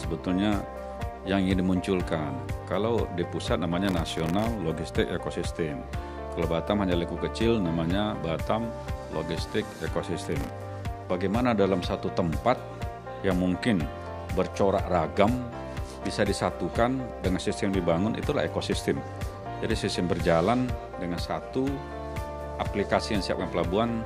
sebetulnya yang ingin dimunculkan. Kalau di pusat namanya nasional logistik ekosistem. Kalau Batam hanya lingkup kecil namanya Batam Logistik Ekosistem. Bagaimana dalam satu tempat yang mungkin bercorak ragam bisa disatukan dengan sistem yang dibangun itulah ekosistem. Jadi sistem berjalan dengan satu aplikasi yang siapkan pelabuhan